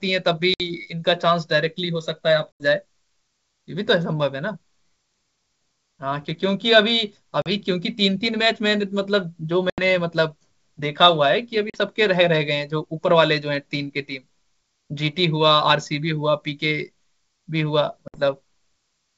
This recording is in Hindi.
हैं तब भी इनका चांस डायरेक्टली हो सकता है आपको जाए ये भी तो संभव है ना हाँ क्यों- क्योंकि अभी अभी क्योंकि तीन तीन मैच मैंने मतलब जो मैंने मतलब देखा हुआ है कि अभी सबके रह रह गए हैं जो ऊपर वाले जो हैं तीन के टीम जीटी हुआ आरसीबी हुआ पीके भी हुआ मतलब